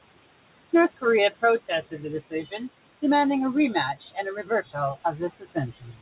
North Korea protested the decision, demanding a rematch and a reversal of the suspensions.